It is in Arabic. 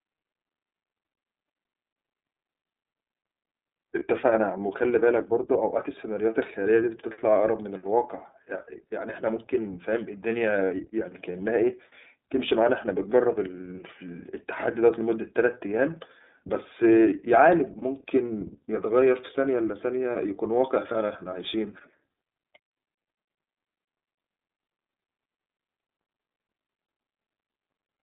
اتفقنا يا عم وخلي بالك برضه اوقات السيناريوهات الخياليه دي بتطلع اقرب من الواقع يعني يعني احنا ممكن فاهم الدنيا يعني كانها ايه تمشي معانا احنا بنجرب ال- التحدي دوت لمده ثلاث ايام بس يعالج ممكن يتغير في ثانيه الا ثانيه يكون واقع فعلا احنا عايشين